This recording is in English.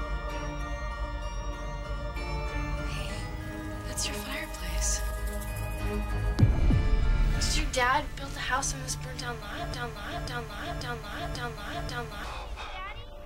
Hey, that's your fireplace. Did your dad build a house on this burnt down lot?